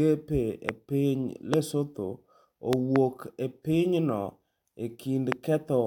migepe e piny Lesotho owuok e pinyno e kind ketho